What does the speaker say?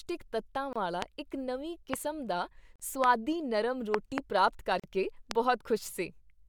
ਤੱਤਾਂ ਵਾਲਾ ਇੱਕ ਨਵੀਂ ਕਿਸਮ ਦਾ ਸੁਆਦੀ ਨਰਮ ਰੋਟੀ ਪ੍ਰਾਪਤ ਕਰਕੇ ਬਹੁਤ ਖੁਸ਼ ਸੀ।